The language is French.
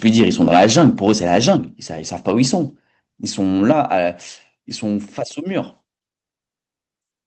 puis dire. Ils sont dans la jungle. Pour eux, c'est la jungle. Ils, sa- savent pas où ils sont. Ils sont là, à- ils sont face au mur.